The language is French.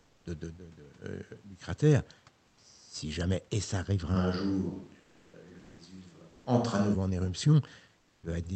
de, euh, du cratère. Si jamais, et ça arrivera un jour, le Vésus entre à nouveau en éruption, il peut